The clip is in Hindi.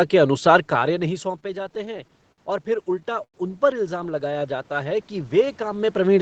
के अनुसार कार्य नहीं सौंपें जाते हैं और फिर उल्टा उन पर इल्ज़ाम लगाया जाता है कि वे काम में प्रवीणता